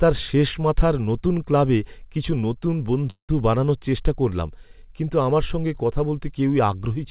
শেষ মাথার নতুন ক্লাবে কিছু নতুন বন্ধু বানানোর চেষ্টা করলাম কিন্তু আমার সঙ্গে কথা বলতে কেউই আগ্রহী